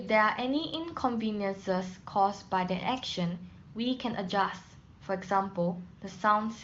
there are any inconveniences caused by that action we can adjust for example the sound